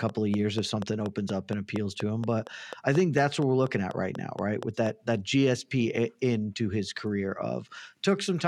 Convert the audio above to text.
couple of years if something opens up and appeals to him. But I think that's what we're looking at right now, right? With that that GSP into his career of took some